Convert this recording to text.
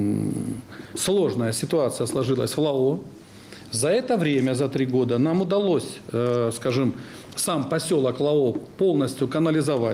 сложная ситуация сложилась в Лао, за это время, за три года, нам удалось, э, скажем, сам поселок Лао полностью канализовать.